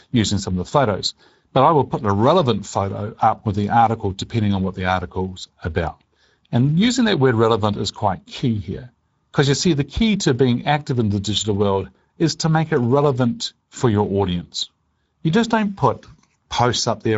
using some of the photos. But I will put a relevant photo up with the article depending on what the article's about. And using that word relevant is quite key here. Because you see, the key to being active in the digital world is to make it relevant for your audience. You just don't put posts up there